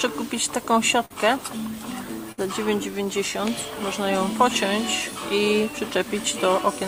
kupić taką siatkę za 9,90 można ją pociąć i przyczepić do okien